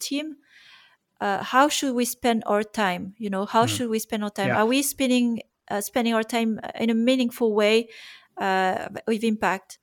team uh, how should we spend our time you know how mm. should we spend our time yeah. are we spending uh, spending our time uh, in a meaningful way uh, with impact.